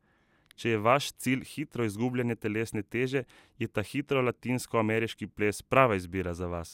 Če je vaš cilj hitro izgubljanje telesne teže, je ta hitri latinskoameriški ples prava izbira za vas!